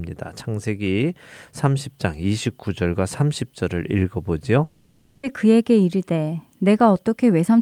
엽니다. 창세기 30장 29절과 30절을 읽어 보지요. 그에게 이르되 내가 어떻게 외삼촌을